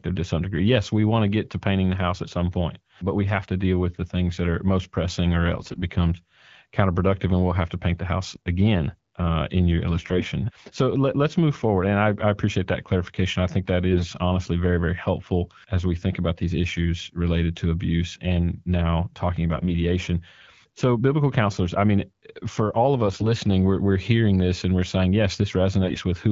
to some degree. Yes, we want to get to painting the house at some point, but we have to deal with the things that are most pressing, or else it becomes counterproductive, and we'll have to paint the house again. Uh, in your illustration. So let, us move forward. And I, I appreciate that clarification. I think that is honestly very, very helpful as we think about these issues related to abuse and now talking about mediation. So, biblical counselors, I mean, for all of us listening, we're, we're hearing this and we're saying, yes, this resonates with who